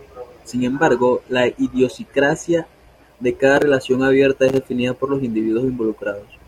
Sin embargo, la idiosincrasia de cada relación abierta es definida por los individuos involucrados.